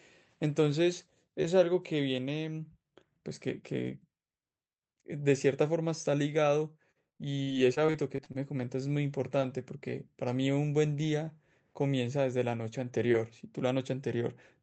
Entonces, es algo que viene, pues que, que, eh, de cierta forma está ligado y ese hábito que tú me comentas es muy importante porque para mí un buen día comienza desde la noche anterior. Si tú la noche anterior